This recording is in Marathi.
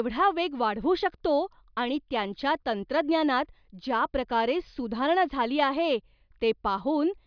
जेवढा वेग वाढवू शकतो आणि त्यांच्या तंत्रज्ञानात ज्या प्रकारे सुधारणा झाली आहे ते पाहून